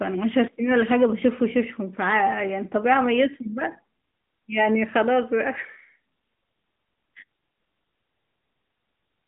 فانا عشر سنين ولا حاجة بشوف وشوشهم فع- يعني طبيعي اميزهم بقى يعني خلاص بقى